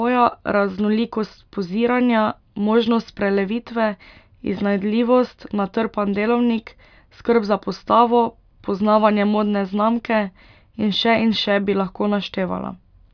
hoja, raznolikost poziranja, možnost prelevitve, iznajdljivost, natrpan delovnik, skrb za postavo, poznavanje modne znamke in še in še bi lahko naštevala.